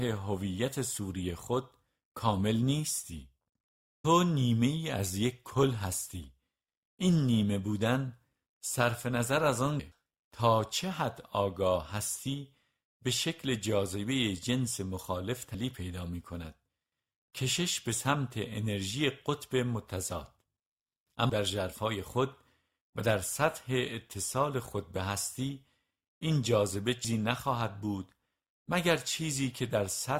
هویت سوری خود کامل نیستی تو نیمه ای از یک کل هستی این نیمه بودن صرف نظر از آن که تا چه حد آگاه هستی به شکل جاذبه جنس مخالف تجلی پیدا می کند کشش به سمت انرژی قطب متضاد اما در جرفای خود و در سطح اتصال خود به هستی این جاذبه چیزی نخواهد بود مگر چیزی که در سطح